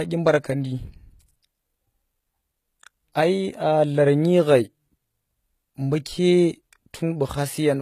dye barkendi ai a lar dyi ghai mbuke tun bu kha suyen